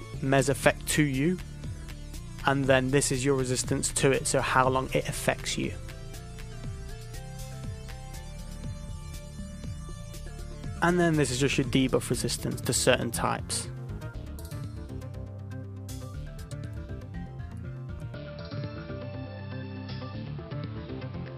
mes effect to you. And then this is your resistance to it, so how long it affects you. And then this is just your debuff resistance to certain types.